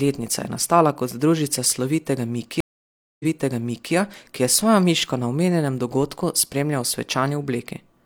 je nastala kot družica slovitega Mikija, ki je svojo miško na omenjenem dogodku spremljal v svečani obleki.